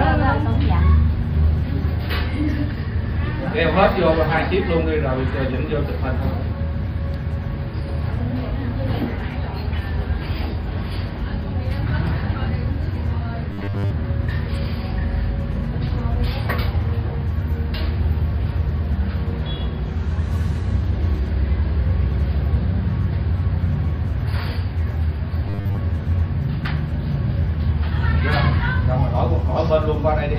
đó là không dặn đeo hết vô hai chiếc luôn đi rồi giờ dẫn vô thực hành. thôi highlight